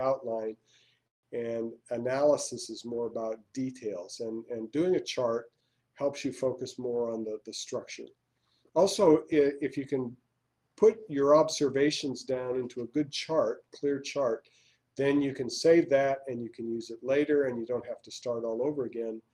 outline, and analysis is more about details. And, and doing a chart helps you focus more on the, the structure. Also, if you can put your observations down into a good chart, clear chart, then you can save that and you can use it later and you don't have to start all over again